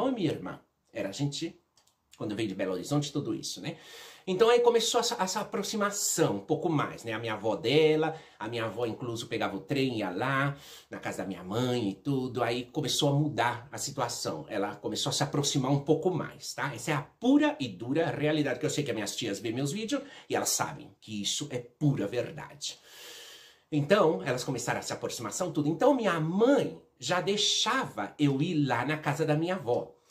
e minha irmã. Era a gente quando veio de Belo Horizonte, tudo isso, né? Então aí começou essa, essa, aproximação um pouco mais, né? A minha avó dela, a minha avó incluso pegava o trem, e ia lá, na casa da minha mãe e tudo, aí começou a mudar a situação, ela começou a se aproximar um pouco mais, tá? Essa é a pura e dura realidade, que eu sei que as minhas tias veem meus vídeos e elas sabem que isso é pura verdade. Então, elas começaram essa aproximação, tudo. Então, minha mãe já deixava eu ir lá na casa da minha avó